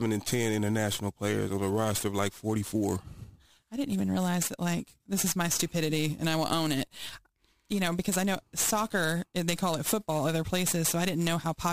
and 10 international players on a roster of like 44. I didn't even realize that, like, this is my stupidity and I will own it. You know, because I know soccer, eh, they call it football other places. So I didn't know how